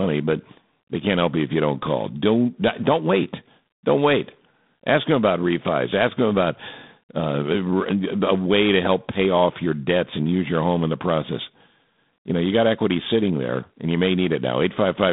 money, but they can't help you if you don't call. Don't don't wait. Don't wait. Ask them about refis. Ask them about uh, a way to help pay off your debts and use your home in the process. You know, you got equity sitting there and you may need it now. 855